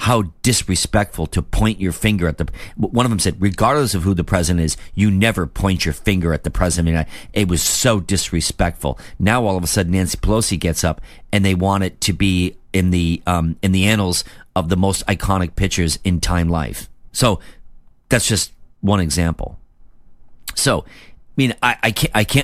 how disrespectful to point your finger at the. One of them said, regardless of who the president is, you never point your finger at the president. It was so disrespectful. Now all of a sudden, Nancy Pelosi gets up, and they want it to be in the um, in the annals of the most iconic pictures in time life. So that's just one example. So. I mean, I, I can't, I can't,